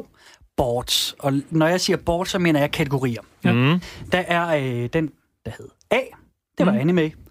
boards. Og når jeg siger boards, så mener jeg kategorier. Ja. Mm. Der er øh, den, der hed A, det var mm. anime,